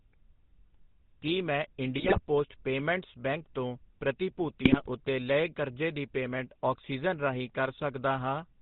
ਕੀ ਮੈਂ India post payments bank ਤੋਂ ਪ੍ਰਤੀ ਭੂਤੀਆਂ ਉੱਤੇ ਲਏ ਕਰਜ਼ੇ ਦੀ ਪੇਮੈਂਟ ਓਕਸੀਜਨ ਰਾਹੀਂ ਕਰ ਸਕਦਾ ਹਾਂ?